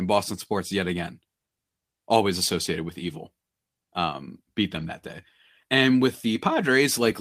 and Boston sports yet again. Always associated with evil. Um, beat them that day. And with the Padres, like